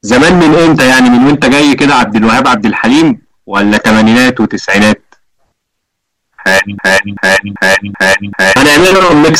زمان من امتى يعني من وانت جاي كده عبد الوهاب عبد الحليم ولا تمانينات وتسعينات حلو هنعملهم ميكس